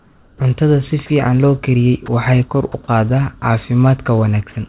Cuntada si fiican loo kariyey waxay kor u qaadaa caafimaadka wanaagsan.